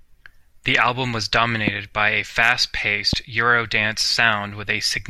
The album was dominated by a fast-paced Eurodance sound with a